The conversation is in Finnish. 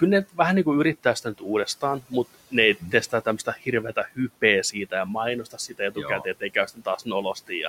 kyllä ne vähän niin kuin yrittää sitä nyt uudestaan, mutta ne ei mm. testaa tämmöistä hirveätä hypeä siitä ja mainosta sitä etukäteen, ettei käy sitten taas nolosti ja